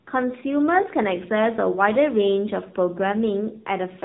consumers can access a wider range of programming at a